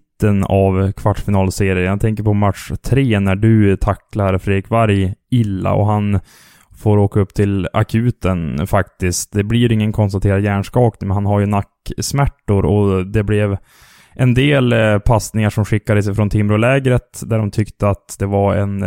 mitten av kvartsfinalserien. Jag tänker på match tre när du tacklar Fredrik Varg illa och han får åka upp till akuten faktiskt. Det blir ingen konstaterad hjärnskakning, men han har ju nacksmärtor och det blev en del eh, passningar som skickades från Timrålägret där de tyckte att det var en,